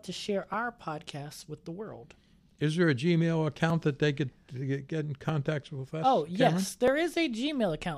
to share our podcast with the world. Is there a Gmail account that they could get in contact with us? Oh, Cameron? yes, there is a Gmail account.